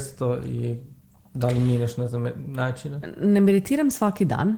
i da li mijenjaš na znam, Ne meditiram svaki dan,